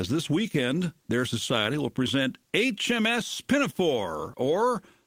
As this weekend, their society will present HMS Pinafore, or